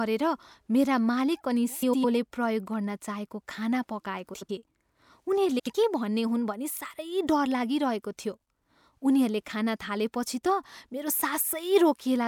गरेर मेरा मालिक अनि सिइओले प्रयोग गर्न चाहेको खाना पकाएको थिएँ। उनीहरूले के भन्ने हुन् भनी साह्रै डर लागिरहेको थियो। उनीहरूले खान थालेपछि त मेरो सासै रोकिएला